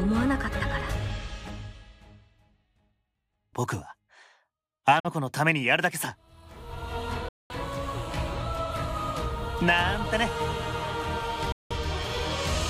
思わなかったから僕はあ子のためにやるだけさなんてね